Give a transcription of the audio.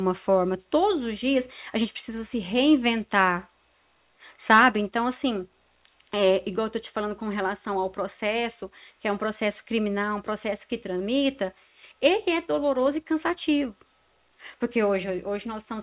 forma. Todos os dias a gente precisa se reinventar. Sabe? Então, assim, é, igual eu estou te falando com relação ao processo, que é um processo criminal, um processo que tramita, ele é doloroso e cansativo. Porque hoje, hoje nós estamos